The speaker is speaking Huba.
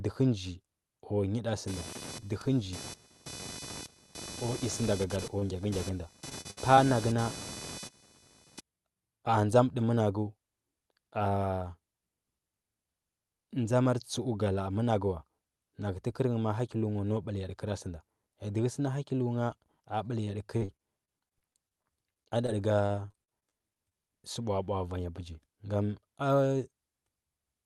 dɚhɚ nji o nyida sɚ nda dɚhɚ nji o i sɚ nda gasan ɗi o gyakɚgyakɚ nda para nagɚ na a dȝanɗi managɚ uȝarmar tsut ga la, a managɚ wa nagɚ tɚkɚrɚ nghɚ mag itakyu nghɚ dau ɓɚl kɚra sɚda dɚhɚ. so na a hakiyu ngha ɓɚl ya kɚrɚ a ɗaɗɚ go sɚ bwabwa a varya bɚgi gam a